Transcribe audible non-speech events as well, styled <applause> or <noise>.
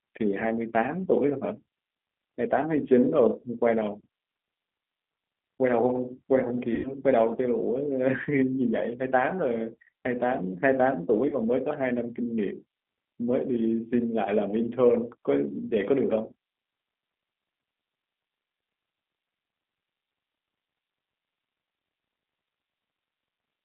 thì 28 tuổi rồi hả hai mươi tám hai mươi chín rồi quay đầu quay đầu không quay đầu không kịp quay đầu kêu là ủa <laughs> như vậy 28 rồi 28 tám tuổi mà mới có 2 năm kinh nghiệm mới đi xin lại làm intern có vậy có được không